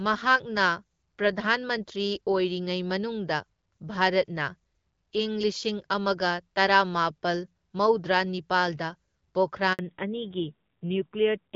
ꯃꯍꯥꯛꯅ ꯄ꯭ꯔꯙꯥꯟ ꯃꯟꯇ꯭ꯔꯤ ꯑꯣꯢꯔꯤꯉꯩ ꯃꯅꯨꯡꯗ, ꯚꯥꯔꯠꯅ ꯏꯪ ꯂꯤꯁꯤꯡ ꯑꯃꯒ ꯇꯔꯥꯃꯥꯄꯜ ꯃꯧꯗ꯭ꯔꯥ ꯅꯤꯄꯥꯜꯗ ꯄꯣꯈ꯭ꯔꯥꯟ ꯑꯅꯤꯒꯤ ꯅ꯭ꯌꯨꯀ꯭ꯂꯤꯌꯔ